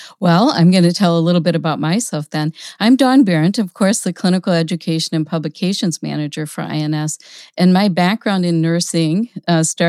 Well, I'm going to tell a little bit about myself then. I'm Dawn Berndt, of course, the Clinical Education and Publications Manager for INS. And my background in nursing uh, started